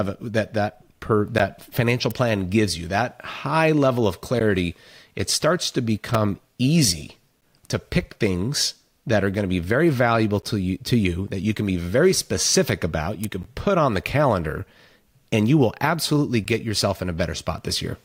of uh, that that per that financial plan gives you that high level of clarity. It starts to become easy to pick things that are going to be very valuable to you to you that you can be very specific about you can put on the calendar and you will absolutely get yourself in a better spot this year